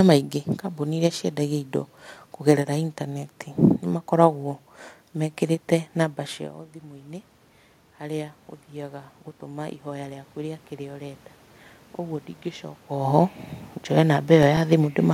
maingĩ, kambuni irĩa ciendagia indo kũgerera intaneti, nĩ makoragwo mekĩrĩte namba ciao thimũ-inĩ, harĩa ũthiaga gũtũma ihoya rĩaku rĩa kĩrĩa ũrenda. Ũguo ndingĩcoka oho, njoe namba ĩyo ya thimũ